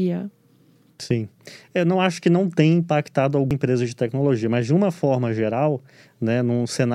Sim. Eu é, não acho que não tenha impactado algumas empresas de tecnologia, mas de uma forma geral, né, num cenário